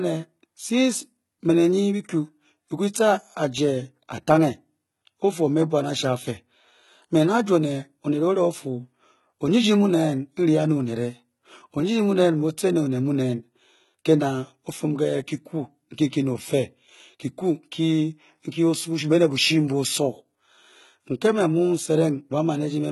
since me ne nyi byi-Kyu kyi-ka kyi-ca aje atange oo-fwon me bwan bafee me nda-jwo ne onet o-raa o-Fu onyi eji mu n-ri a ne onet onyi eji mu mu o-cen n ne onet mun ke ne o-fim ke kyiku nkyi nkyi ne ofe kyiky nkyi nkyi ne bushi mbu osowo nke me mu n-set bwan bare eji mbe